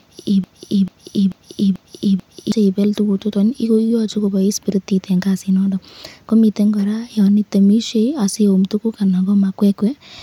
kebel koboisye biritit niton